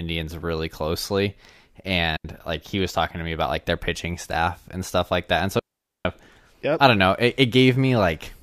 Indians really closely and like he was talking to me about like their pitching staff and stuff like that and so of yep. I don't know it, it gave me like